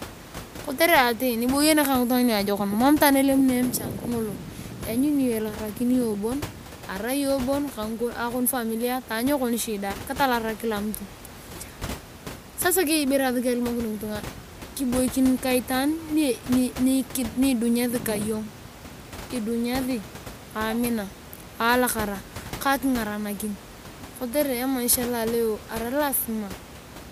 kotere niboyete iyona kangitunga niajokoni mam itaan elemu ilarakin iyong bon ka akong familia taany echida kitalarakin kila mtu sasa kibakiri ka itaani ni idimu asi ka iyong amina alakara ka akingaranakin kotere emaisha loleo arai lasima